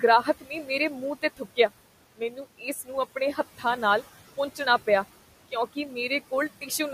ਗ੍ਰਾਹਕ ਨੇ ਮੇਰੇ ਮੂੰਹ 'ਤੇ ਥੁੱਕੀਆ। ਮੈਨੂੰ ਇਸ ਨੂੰ ਆਪਣੇ ਹੱਥਾਂ ਨਾਲ ਪੂੰਝਣਾ ਪਿਆ ਕਿਉਂਕਿ ਮੇਰੇ ਕੋਲ ਟਿਸ਼ੂ